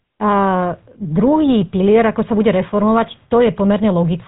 A druhý pilier, ako sa bude reformovať, to je pomerne logické,